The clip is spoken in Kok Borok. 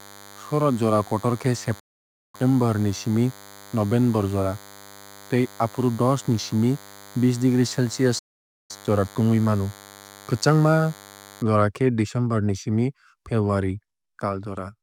Shorod jora kotor khe september ni simi november jora tei afuru dosh ni simi bish degree celcius jora tungui mano. Kwchangma jora khe december ni simi february tal jora